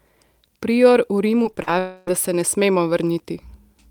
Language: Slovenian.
Prior v Rimu pravi, da se ne smemo vrniti.